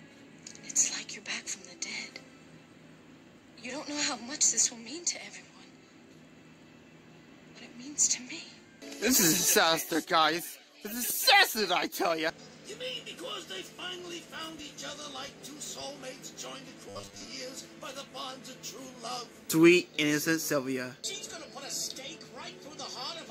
It's like you're back from the dead. You don't know how much this will mean to everyone. What it means to me. This is a disaster, guys. This is disaster, I tell you. You mean because they finally found each other like two soulmates joined across the years by the bonds of true love? Sweet, innocent Sylvia. She's gonna put a Right uh,